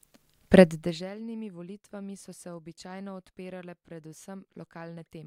Pred deželnimi volitvami so se običajno odpirale predvsem lokalne